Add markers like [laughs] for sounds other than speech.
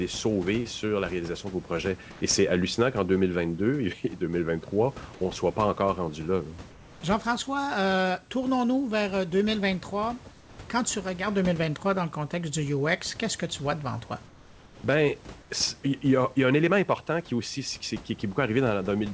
sauver sur la réalisation de vos projets. Et c'est hallucinant qu'en 2022 [laughs] et 2023, on ne soit pas encore rendu là. Jean-François, euh, tournons-nous vers 2023. Euh, Quand tu regardes 2023 dans le contexte du UX, qu'est-ce que tu vois devant toi? Ben, il y, a, un élément important qui aussi qui, est beaucoup arrivé dans, dans